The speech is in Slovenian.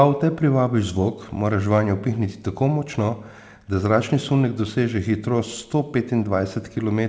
flavte privabiš zvok, moraš vanjo pihniti tako močno, da zračni sunek doseže hitrost sto petindvajset kilometrov